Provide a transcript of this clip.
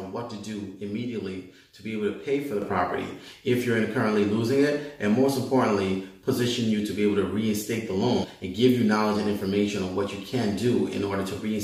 on what to do immediately to be able to pay for the property if you're currently losing it, and most importantly, position you to be able to reinstate the loan and give you knowledge and information on what you can do in order to reinstate